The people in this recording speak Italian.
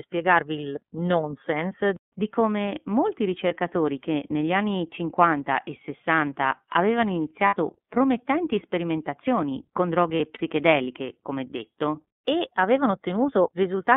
spiegarvi il nonsense di come molti ricercatori che negli anni 50 e 60 avevano iniziato promettenti sperimentazioni con droghe psichedeliche, come detto, e avevano ottenuto risultati